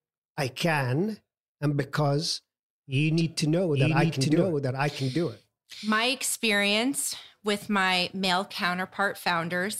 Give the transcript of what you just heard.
I can and because you need to know that I can do it. My experience with my male counterpart founders